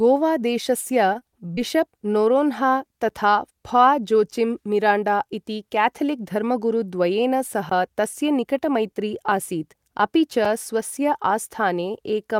गोवादेशस्य bishop Noronha तथा फा.जोचिम् मिराण्डा इति क्याथलिक् धर्मगुरुद्वयेन सह तस्य निकटमैत्री आसीत्, अपि च स्वस्य आस्थाने एकं